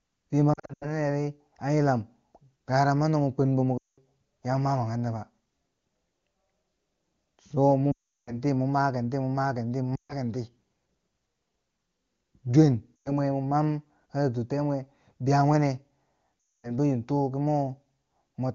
fiye makaranta ninne ri, an yilam gara ma no mo kwenbo muki ya mwa ma makaranta ba to mo makenti, mo makenti, mo makenti, mo makenti. Duwen mwe mam, karatu temwe biya mwene chin tuu ki mo mo